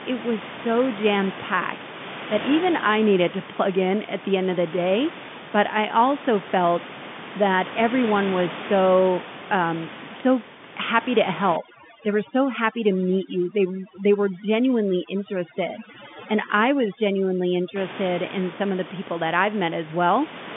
it was so jam packed that even I needed to plug in at the end of the day. But I also felt that everyone was so um, so happy to help. They were so happy to meet you. They they were genuinely interested, and I was genuinely interested in some of the people that I've met as well.